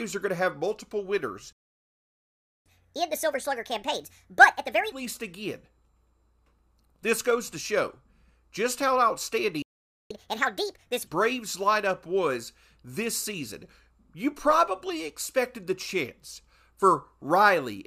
are going to have multiple winners in the Silver Slugger campaigns. But at the very least, again, this goes to show just how outstanding and how deep this Braves lineup was this season. You probably expected the chance for Riley